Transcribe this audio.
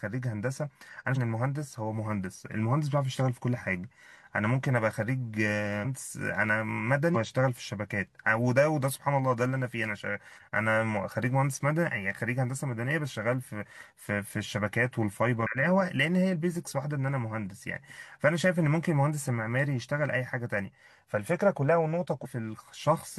خريج هندسة انا ان المهندس هو مهندس المهندس بيعرف يشتغل في كل حاجة انا ممكن ابقى خريج آه، مهندس انا مدني واشتغل في الشبكات آه، وده وده سبحان الله ده اللي انا فيه انا شا... انا م- خريج مهندس مدني يعني خريج هندسة مدنية بس شغال في في في الشبكات والفايبر القهوة لان هي البيزكس واحدة ان انا مهندس يعني فانا شايف ان ممكن المهندس المعماري يشتغل اي حاجة تانية فالفكره كلها والنقطه في الشخص